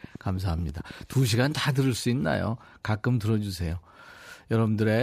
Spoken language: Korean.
감사합니다. 2시간 다 들을 수 있나요? 가끔 들어주세요. 여러분들의